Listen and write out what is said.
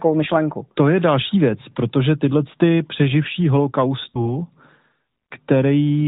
jako myšlenku. To je další věc, protože tyhle ty přeživší holokaustu, který,